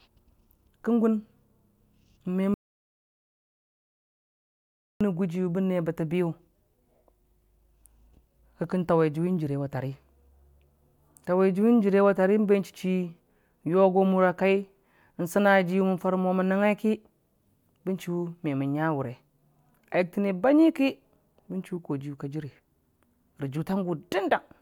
kən gon memə mənəgʊji wʊ bən ne bətəbiyʊ ki kon təwe jʊwi jirewə təri ləwe jʊwi be yərewə təri ben chichi yogo mʊnə kəi sənə jin mən yəre momən nəngngəi ki bən chər me mən ngəwʊre ə yoktəne bangiki ban chʊ kojiyʊ kə jəre rə jʊləngʊ dəndəng